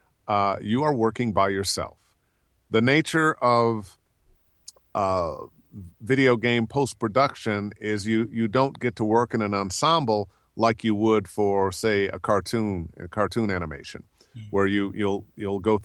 uh, you are working by yourself. The nature of uh, video game post production is you you don't get to work in an ensemble like you would for say a cartoon a cartoon animation mm-hmm. where you you'll you'll go